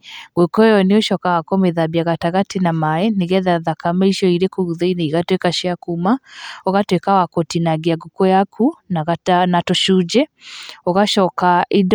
ngũkũ ĩyo nĩ ũcokaga kũmĩthambia gatagatĩ na maĩ, nĩgetha thakame icio irĩ kũu thĩiniĩ igatuĩka cia kuuma, ũgatuĩka wa gũtinangia ngũkũ yaku na tũcunjĩ, ũgacoka indo